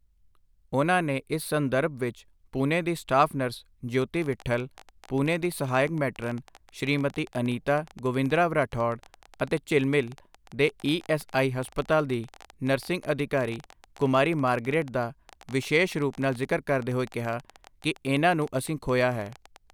ਉਨ੍ਹਾਂ ਨੇ ਇਸ ਸੰਦਰਭ ਵਿੱਚ ਪੂਨੇ ਦੀ ਸਟਾਫ ਨਰਸ ਜਿਓਤੀ ਵਿੱਠਲ, ਪੂਨੇ ਦੀ ਸਹਾਇਕ ਮੈਟਰਨ ਸ਼੍ਰੀਮਤੀ ਅਨੀਤਾ ਗੋਵਿੰਦਰਾਵ ਰਠੌੜ ਅਤੇ ਝਿਲਮਿਲ ਦੇ ਈ ਐੱਸ ਆਈ ਹਸਪਤਾਲ ਦੀ ਨਰਸਿੰਗ ਅਧਿਕਾਰੀ ਕੁਮਾਰੀ ਮਾਰਗਰੇਟ ਦਾ ਵਿਸ਼ੇਸ਼ ਰੂਪ ਨਾਲ ਜ਼ਿਕਰ ਕਰਦੇ ਹੋਏ ਕਿਹਾ ਕਿ ਇਨ੍ਹਾਂ ਨੂੰ ਅਸੀਂ ਖੋਇਆ ਹੈ।